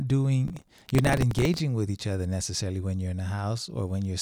doing, you're not engaging with each other necessarily when you're in the house or when you're